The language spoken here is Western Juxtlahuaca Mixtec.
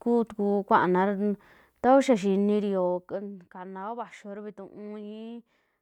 ikuu tuku kuana ta kuu xaa xinirio kanaoo vaxio vituu ii